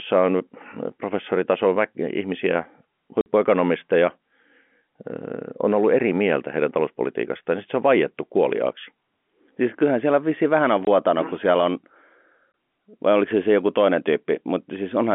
on professoritason vä- ihmisiä, huippuekonomisteja, on ollut eri mieltä heidän talouspolitiikastaan, niin sitten se on vaiettu kuoliaaksi. Siis kyllähän siellä vissi vähän on vuotanut, kun siellä on – vai oliko se, se joku toinen tyyppi? Mutta siis onhan